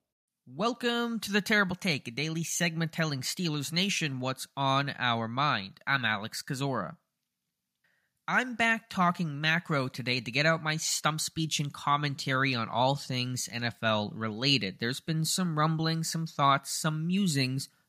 Welcome to The Terrible Take, a daily segment telling Steelers Nation what's on our mind. I'm Alex Kozora. I'm back talking macro today to get out my stump speech and commentary on all things NFL related. There's been some rumblings, some thoughts, some musings